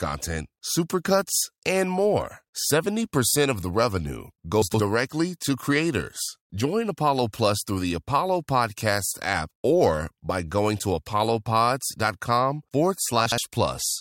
content, supercuts, and more. 70% of the revenue goes directly to creators. Join Apollo Plus through the Apollo Podcast app or by going to apollopods.com forward slash plus.